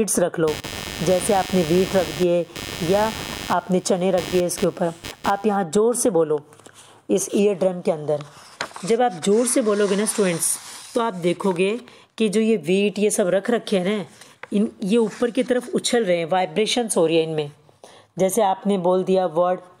रख लो जैसे आपने वीट रख दिए या आपने चने रख दिए इसके ऊपर आप यहाँ ज़ोर से बोलो इस ईयर ड्रम के अंदर जब आप ज़ोर से बोलोगे ना स्टूडेंट्स तो आप देखोगे कि जो ये वीट ये सब रख रखे हैं ना इन ये ऊपर की तरफ उछल रहे हैं वाइब्रेशंस हो रही है इनमें जैसे आपने बोल दिया वर्ड